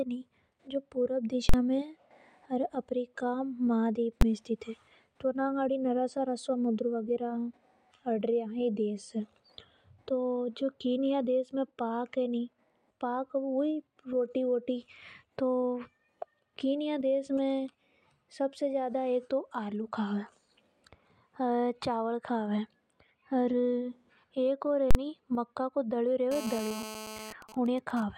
नि उ पूर्व दिशा में ओर अफ्रीका महादीप में स्थित है। ई देश से नरा सारा समुद्र अड़े रिया। जो यो कीनिया देश है नि उ मे पाक वो ही भोजन यहां सबसे ज्यादा आलू खावे चावल खावे। एक एनी मका को दल यो खावे।